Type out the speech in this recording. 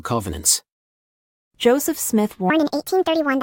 covenants. Joseph Smith warned in 1831